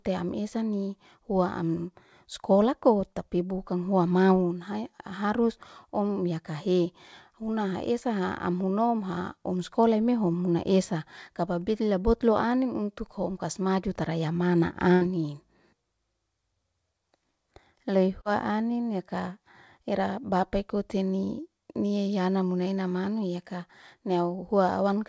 te amesan ni hua am skola ko tapi bukan hua maun hay harus omyakahe huna ha esa ha am hunom ha um skola me hom huna esa kabab bitle botlo annin untuk hom kas maju tara yamana annin. lehua annin ya ka ira bapa ikutin ni ni yahyana muna i na manu i ya ka nea hua awankan